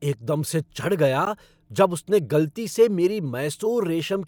एकदम से चढ़ गया जब उसने गलती से मेरी मैसूर रेशम